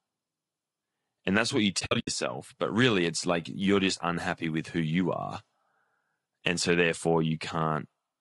And that's what you tell yourself. But really, it's like you're just unhappy with who you are. And so, therefore, you can't,